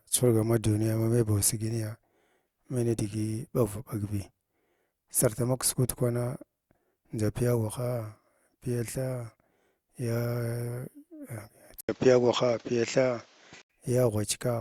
chuhurgama duniya ma mai ba ussigini mai nidigi ɓagva ɓagbi sav dama kis nuɗ kwana ndʒa piyagwaha ya thaahaa yaa yaa ndʒa oiyagwaha piya thahna ya ghwachkah